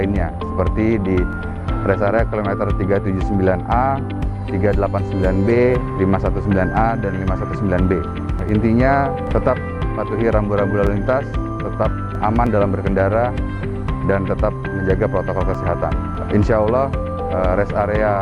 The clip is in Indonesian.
lainnya seperti di rest area kilometer 379A, 389B, 519A dan 519B. Intinya tetap patuhi rambu-rambu lalu lintas tetap aman dalam berkendara dan tetap menjaga protokol kesehatan. Insya Allah eh, rest area